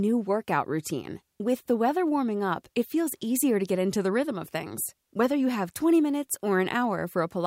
new workout routine. With the weather warming up, it feels easier to get into the rhythm of things. Whether you have 20 minutes or an hour for a